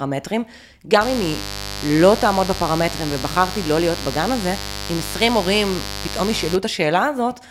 פרמטרים, גם אם היא לא תעמוד בפרמטרים ובחרתי לא להיות בגן הזה, אם 20 הורים פתאום ישאלו את השאלה הזאת,